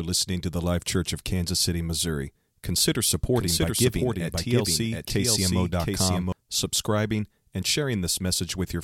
listening to the Life Church of Kansas City, Missouri. Consider supporting by giving at tlckcmo.com, subscribing, and sharing this message with your